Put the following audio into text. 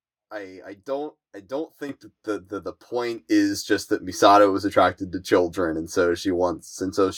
I I don't I don't think that the, the the point is just that Misato was attracted to children and so she wants and so she